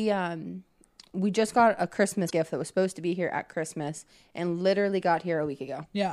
um we just got a Christmas gift that was supposed to be here at Christmas and literally got here a week ago. Yeah.